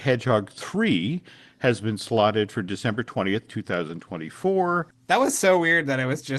Hedgehog 3 has been slotted for December 20th, 2024. That was so weird that it was just